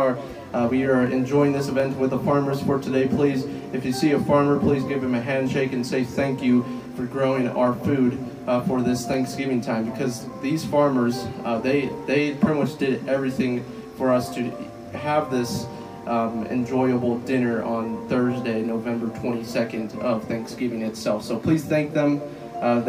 far, uh, we are enjoying this event with the farmers for today. Please, if you see a farmer, please give him a handshake and say thank you for growing our food uh, for this Thanksgiving time. Because these farmers, uh, they they pretty much did everything for us to have this um, enjoyable dinner on Thursday, November 22nd of Thanksgiving itself. So please thank them. Uh,